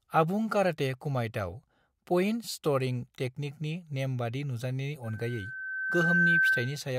आबुं काराटे कुमाइटआव point scoring तेकनिकनि नेमबायदि नुजानायनि अनगायै गोहोमनि फिथायनि